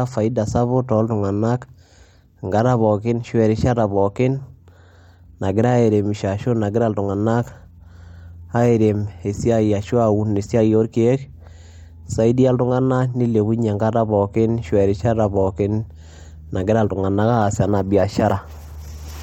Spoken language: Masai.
faida sapuk toltung'anak enkata pookin ashu erishata pookin nagirai airemisho ashu nagira iltung'anak airem esiai ashu aun esiai orkeek, isaidia iltung'anak nilepunye enkata pookin ashu erishata pookin nagira iltung'anak aas ena biashara.